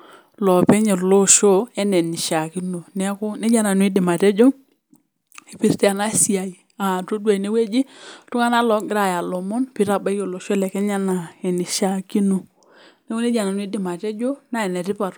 lopeny ele osho enaa enishakino. Neaku nejia nanu aidim atejo epirta ena siai ah todua ene wueji iltunganak logira aya ilomon pee itabaiki olosho le kenya enaa enishakino. Neaku nejia nanu aidim atejo naa enetipat